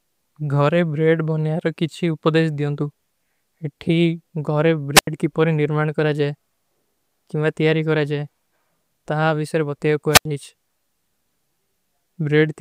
ଗହରେ ବ୍ରେଡ ବନଯାର କିଛୀ ଉପଦେଶ ଦିଯୋଂ ତୁ। ଇଠୀ ଗହରେ ବ୍ରେଡ କୀ ପରି ନିର୍ମାନ କରା ଜାଯେ। କିମ୍ଯା ତିଯାରୀ କରା ଜାଯେ। ତହାଂ ଵିଶର ବତେଵ ନୀଚ। ବ୍ରେଡ